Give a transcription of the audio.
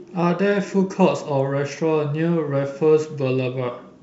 are there food courts or restaurant near Raffles Boulevard